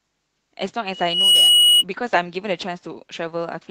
as long as I know that because I'm given a chance to travel I feel